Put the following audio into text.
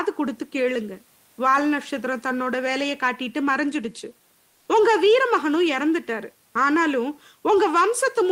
கொடுத்து கேளுங்க வால் நட்சத்திரம் தன்னோட வேலையை காட்டிட்டு மறைஞ்சிடுச்சு உங்க வீரமகனும் இறந்துட்டாரு ஆனாலும் உங்க வம்சத்து